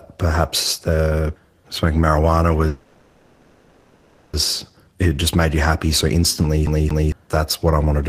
perhaps the smoking marijuana was, it just made you happy. So instantly you that's what I want to